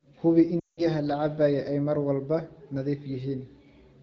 Hubi in biyaha la cabbaya ay mar walba nadiif yihiin.